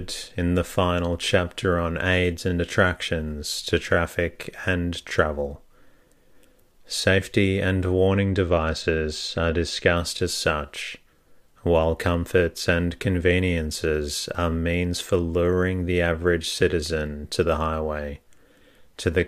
in the final chapter on aids and attractions to traffic and travel. Safety and warning devices are discussed as such, while comforts and conveniences are means for luring the average citizen to the highway, to the